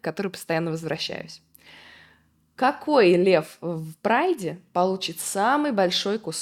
которой постоянно возвращаюсь. Какой лев в прайде получит самый большой